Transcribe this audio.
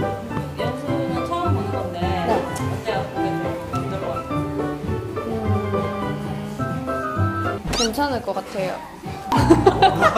연수는 처음 보는 건데 네. 어때요? 만들어 음, 괜찮을 것 같아요.